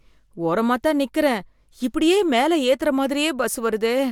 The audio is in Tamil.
ஓரமா தான் நிக்குறேன், இப்படியே மேல ஏத்தற மாதிரியே பஸ் வருதே.